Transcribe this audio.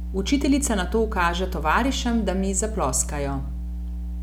Učiteljica nato ukaže tovarišem, da mi zaploskajo.